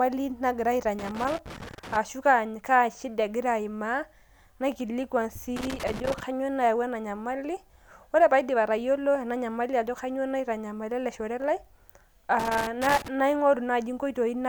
nyamali nagira aitanyamal ashu kaa shida egira aimaa ,naikilikwan sii ajo kainyioo nayawua ena nyamali .ore paidip atayiolo ena nyamali ajo kainyioo naitanyamala ele shore lai aa naingoru nai nkoitoi